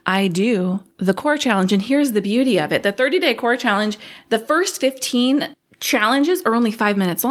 I do the core challenge. And here's the beauty of it the 30 day core challenge, the first 15 challenges are only five minutes